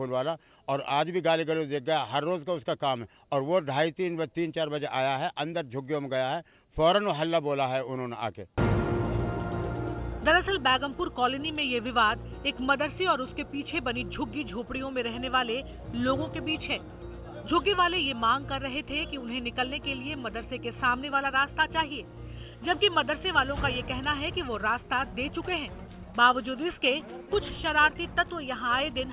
फूल वाला और आज भी गाली गलोज देख गया हर रोज़ का उसका काम है और वो ढाई तीन बजे तीन चार बजे आया है अंदर झुग्गियों में गया है फ़ौरन हल्ला बोला है उन्होंने आके दरअसल बैगमपुर कॉलोनी में ये विवाद एक मदरसे और उसके पीछे बनी झुग्गी झोपड़ियों में रहने वाले लोगों के बीच है झुग्गी वाले ये मांग कर रहे थे कि उन्हें निकलने के लिए मदरसे के सामने वाला रास्ता चाहिए जबकि मदरसे वालों का ये कहना है कि वो रास्ता दे चुके हैं बावजूद इसके कुछ शरारती तत्व यहाँ आए दिन